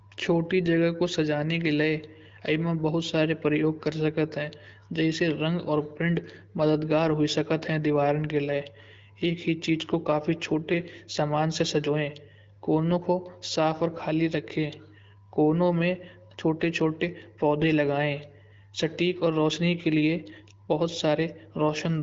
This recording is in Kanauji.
छोटी जगह को सजाने के लिए आई में बहुत सारे प्रयोग कर रखा है। जैसे रंग और प्रिंट मददगार होई साकत है दीवारों के लिए एक ही चीज को काफी छोटे सामान से सजावें। कोनों को साफ और खाली रखें कोनों में छोटे छोटे पौधे लगाएं शक्ति को रोशनी के लिए बहुत सारे रोशंदान